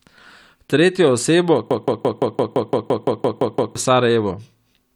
Tretjo osebo, v Sarajevu.